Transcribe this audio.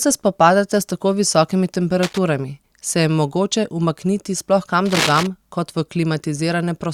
se spopadate s tako visokimi temperaturami, se je mogoče umakniti sploh kam drugam kot v klimatizirane